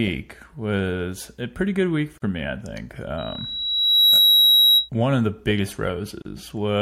week was a pretty good week for me, I think. Um one of the biggest roses